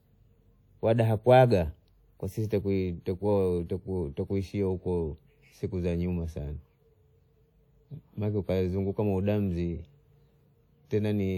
wada hakwaga kwa sita kuwa kutakuishiwa huko siku za nyuma sana maanake kuzunguka muda mzima tena ni